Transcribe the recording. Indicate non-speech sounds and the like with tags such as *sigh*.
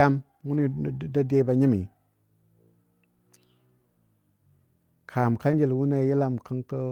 jam wʊni *hesitation* *noise* dadiyabɔ a nyimi kam kanjəl wʊni a yəlam kənkɔ.